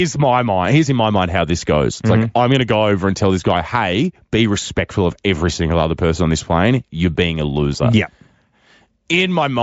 my mind. Here's in my mind how this goes. It's mm-hmm. like I'm going to go over and tell this guy, "Hey, be respectful of every single other person on this plane. You're being a loser." Yeah. In my